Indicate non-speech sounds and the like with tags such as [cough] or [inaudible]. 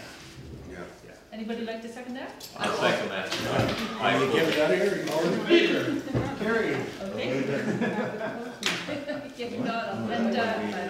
Yeah. yeah. Anybody like to second that? I'll second that. I will get it out of here. You already Carry. Okay. Give [laughs] it I'll uh,